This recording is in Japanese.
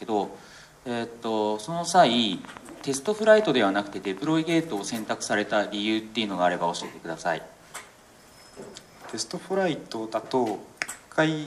けどえっとその際テストフライトではなくてデプロイゲートを選択された理由っていうのがあれば教えてくださいテストフライトだと1回